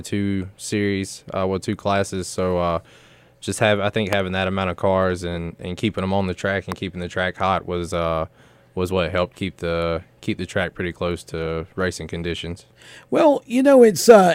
two series, uh, well, two classes. So uh, just have, I think having that amount of cars and, and keeping them on the track and keeping the track hot was uh, was what helped keep the keep the track pretty close to racing conditions. Well, you know it's uh,